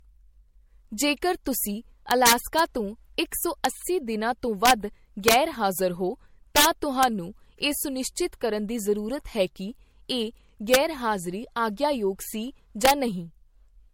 ਜੇਕਰ ਤੁਸੀਂ ਅਲਾਸਕਾ ਤੋਂ ਇਕ ਸੌ ਅੱਸੀ ਦਿਨਾਂ ਤੋਂ ਵੱਧ ਗ਼ੈਰ ਹਾਜ਼ਰ ਹੋ, ਤਾਂ ਤੁਹਾਨੂੰ ਇਹ ਸੁਨਿਸ਼ਚਿਤ ਕਰਨ ਦੀ ਜ਼ਰੂਰਤ ਹੈ ਕਿ, ਇਹ ਗ਼ੈਰ ਹਾਜ਼ਰੀ ਆਗਿਆ ਯੋਗ ਸੀ ਜਾਂ ਨਹੀਂ।